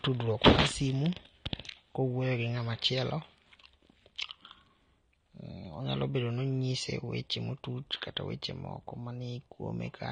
tudruok mar cs[simu]cs kowuoyo gi ng'amachielo. Onyalo Bedoni onyise weche matut kata weche moko mani kuome